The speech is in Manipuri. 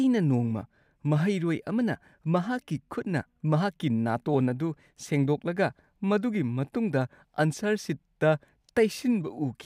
ꯑꯩꯅ ꯅꯣꯡꯃ ꯃꯍꯩꯔꯣꯏ ꯑꯃꯅ ꯃꯍꯥꯛꯀꯤ ꯈꯨꯠꯅ ꯃꯍꯥꯛꯀꯤ ꯅꯥꯇꯣꯟ ꯑꯗꯨ ꯁꯦꯡꯗꯣꯛꯂꯒ ꯃꯗꯨꯒꯤ ꯃꯇꯨꯡꯗ ꯑꯟꯁꯔ ꯁꯤꯠꯇ ꯇꯩꯁꯤꯟꯕ ꯎꯈꯤ꯫